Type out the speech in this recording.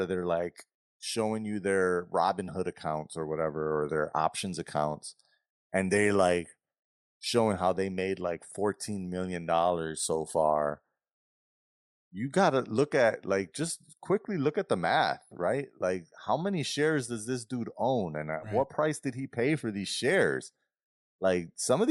they're like showing you their Robin Hood accounts or whatever or their options accounts and they like showing how they made like 14 million dollars so far you got to look at like just quickly look at the math right like how many shares does this dude own and at right. what price did he pay for these shares like some of